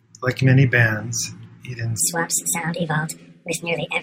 Like many bands, Ednaswap's sound evolved with nearly